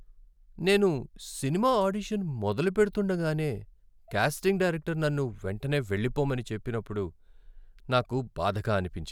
నేను cinema audition మొదలు పెడుతుండగానే కాస్టింగ్ డైరెక్టర్ నన్ను వెంటనే వెళ్లిపొమ్మని చెప్పినప్పుడు నాకు బాధగా అనిపించింది.